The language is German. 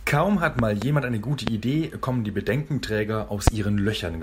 Kaum hat mal jemand eine gute Idee, kommen die Bedenkenträger aus ihren Löchern